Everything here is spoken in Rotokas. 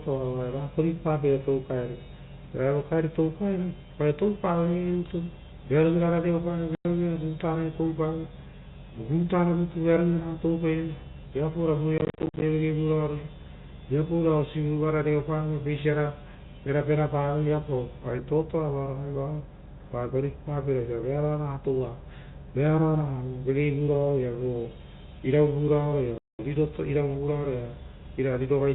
ovare eva toukaeri oaia vearovira ora reopavivera, vearovira vutaraia toupave ovavutara rutu ia eva toupaive veapasiri oisivu ora reopavio ora verapaoro viapau ari totoa vao vivaro oapa ruipapa pere toua. Vearoaraga vo vegei vovuraro ia oo irava vuraroia ira riro